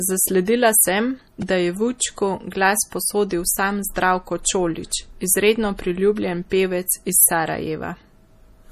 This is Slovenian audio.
Zasledila sem, da je Vučku glas posodil sam Zdravko Čolić, izredno priljubljen pevec iz Sarajeva.